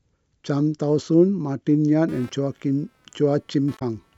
Cham Tao Soon Martin Yan and Chua King Chua Chim Kang